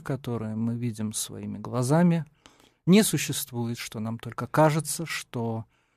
который мы видим своими глазами, не существует, что нам только кажется, что